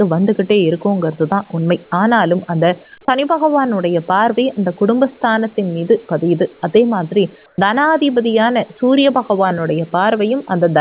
வந்துக்கிட்டே இருக்குங்கிறது தான் உண்மை ஆனாலும் அந்த சனி பகவானுடைய பார்வை அந்த குடும்பஸ்தானத்தின் மீது பதியுது அதே மாதிரி தனாதிபதியான சூரிய பகவானுடைய பார்வையும் அந்த